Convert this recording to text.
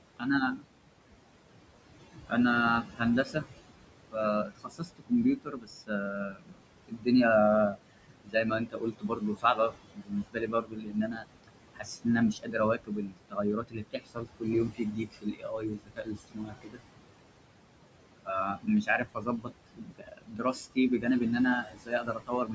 انا انا في هندسه فاتخصصت كمبيوتر بس آه، الدنيا زي ما انت قلت برضو صعبه بالنسبه لي برضو لان انا حاسس ان انا مش قادر اواكب التغيرات اللي بتحصل كل يوم في جديد في الاي اي والذكاء الاصطناعي كده فمش عارف اظبط ب- دراستي بجانب ان انا ازاي اقدر اطور